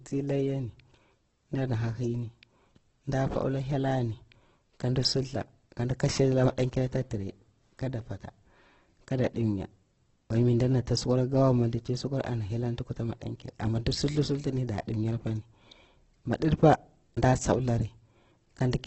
tsi Layan, nɗa na hahini nda faubila helani kandi sulha kandi kashe la madankyar ta tire kada fata, kada dimya wami ndana ta sukwar kikawa mindi ti sukwar ana hilanti kuta madankyar ama ndi sulti sultini da dimyar pan mi didipa nda tsabilari kandi